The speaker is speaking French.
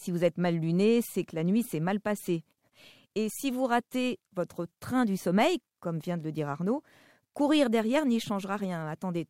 Si vous êtes mal luné, c'est que la nuit s'est mal passée. Et si vous ratez votre train du sommeil, comme vient de le dire Arnaud, courir derrière n'y changera rien. Attendez